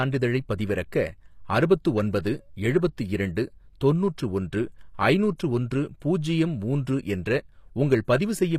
சான்றிதழைப் பதிவிறக்க அறுபத்து ஒன்பது எழுபத்து இரண்டு தொண்ணூற்று ஒன்று ஐநூற்று ஒன்று பூஜ்யம் மூன்று என்ற உங்கள் பதிவு